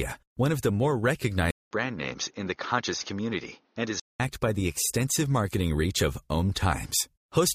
one of the more recognized brand names in the conscious community, and is backed by the extensive marketing reach of Om Times. Hosting